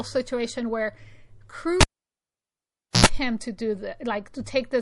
situation where Cruz him to do that, like to take this